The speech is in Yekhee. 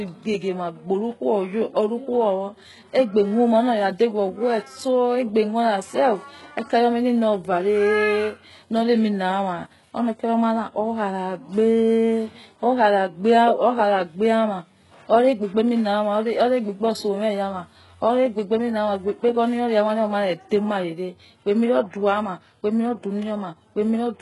ghye gye egbe khuma oloya kha dregwe oso aigbe oso oh eh ker home hina oh eivare ho reme na ama olekeyome oikhara gbe oikhara gbe ama oregbe miama eregbebi osome yama eregbebi miama khui ekpeghoro no ne alma mare de mare re ghue yui ro duama ghu miro dui iyoma ghu miro